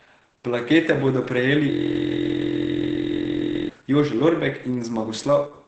Plakete bodo prejeli Jože Lorbek in Zmagoslav